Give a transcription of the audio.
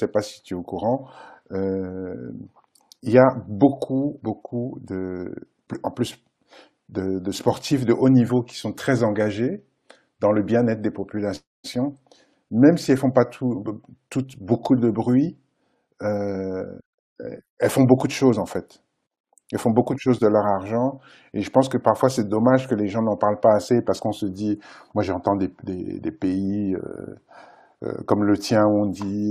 sais pas si tu es au courant. Euh, Il y a beaucoup, beaucoup de, en plus de, de sportifs de haut niveau qui sont très engagés dans le bien-être des populations, même si elles font pas tout, toutes beaucoup de bruit. euh, elles font beaucoup de choses en fait. Ils font beaucoup de choses de leur argent et je pense que parfois c'est dommage que les gens n'en parlent pas assez parce qu'on se dit, moi j'entends des, des- des pays euh, euh, comme le tien où on dit